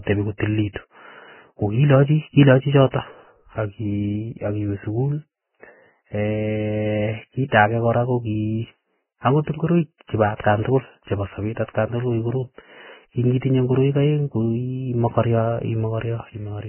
chakatepi kotililitu, kokilachi kilachi chotok aki akiwe sukul kita ake kora koki ang'ot ingoroik chepa atkan tukul, chepa sapet atkan tukul kokikorom, king'itinye ngoroik aeng' koki mokorio ii mokorio ii mokorio